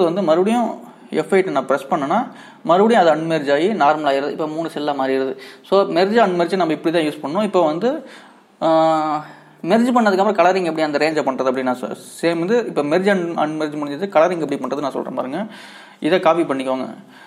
வந்து மறுபடியும் F eight நான் ப்ரெஸ் பண்ணேன்னா மறுபடியும் அது அன்மெர்ஜ் ஆகி நார்மல் ஆகிடுது இப்போ மூணு செல்லாக மாறிடுது ஸோ மெர்ஜ் அன்மெர்ஜ் நம்ம இப்படி தான் யூஸ் பண்ணோம் இப்போ வந்து மெர்ஜ் பண்ணதுக்கப்புறம் கலரிங் எப்படி அந்த ரேஞ்சை பண்ணுறது அப்படின்னு நான் சேம் வந்து இப்போ மெர்ஜ் அண்ட் அன்மெர்ஜ் முடிஞ்சது கலரிங் எப்படி பண்ணுறது நான் சொல்கிறேன் பாருங்கள் இதை காப்பி பண்ணிக்கோங்க